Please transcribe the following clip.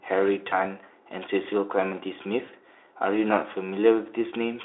Henry Tan and Cecil Clementi Smith Are YOU not familiar with These Names